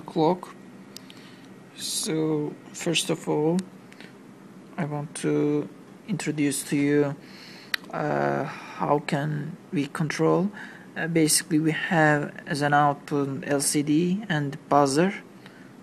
clock so first of all I want to introduce to you uh, how can we control uh, basically we have as an output LCD and buzzer